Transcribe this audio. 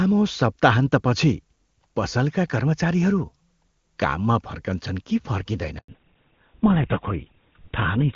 लामो सप्ताहन्तपछि पसलका कर्मचारीहरू काममा फर्कन्छन् कि फर्किँदैनन्, मलाई त खोई थाहा नै